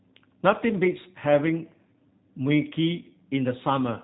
nothing beats having Mui Kee in the summer